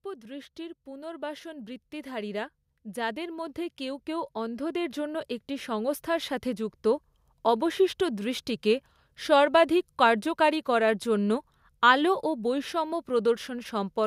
দৃষ্টির পুনর্বাসন বৃত্তিধারীরা, যাদের মধ্যে কেউ কেউ অন্ধদের জন্য একটি সংস্থার সাথে যুক্ত, অবশিষ্ট দৃষ্টিকে সর্বাধিক কার্যকারী করার জন্য আলো ও বৈষম্য প্রদর্শন সম্পর্কে